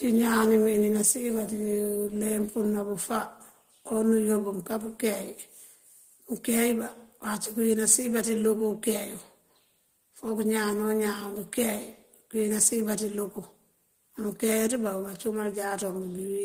ñaan ní wín ní nasiyën baţí leempu nabëfá á unú yob mënká pëkeey. Mëkeey bá wac këwín nasiyën baţí luku ukeeyu. Fok ñaan o ñaan mënkeey këwín nasiyën baţí luku. Mënkeeyaţ bá wul wí bacumal játoon bëbí